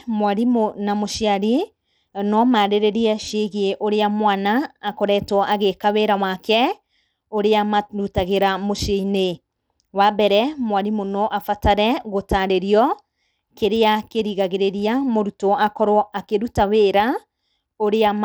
mwarimũ na mũciari no maarĩrĩrie ciĩgiĩ ũrĩa mwana akoretwo agĩka wĩra wake ũrĩa marutagĩra mũciĩ-inĩ. Wa mbere mwarimũ no abatare gũtarĩrio kĩrĩa kĩrigagĩrĩria mũrutwo akorwo akĩruta wĩra ũrĩa